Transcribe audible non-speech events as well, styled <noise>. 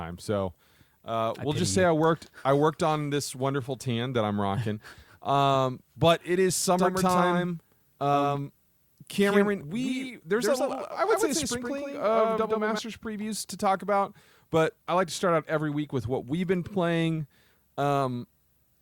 time. So uh, we'll just say you. I worked. I worked on this wonderful tan that I'm rocking. <laughs> um, but it is summertime. Um, Cameron, we there's a I would say a sprinkling of double masters previews to talk about, but I like to start out every week with what we've been playing. Um,